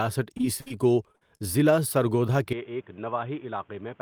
چھیاسٹھء كو ضلع سرگودھا كے ایک نواحی علاقہ میں پیدا